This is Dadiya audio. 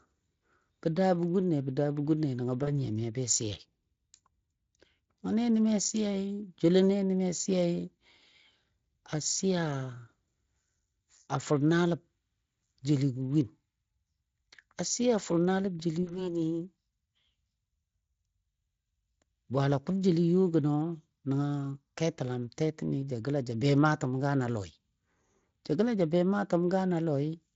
bə daa bə gunle bə daa bə gunle nəngɔ ba nyiyami be siyai, nəngɔ nɛnɛmi a siyai joulo nenemi a siyai, a siya a fʊl naləb jeligɔ win. A siya a fʊlnaləb jeli wini, bwaala kʊb jeli yo gənɔ nəngɔ ketəlam tɛtɛmi ja gəla ja be maatəm gaano a lɔ, ja gəla ja be maatəm gaano a lɔi.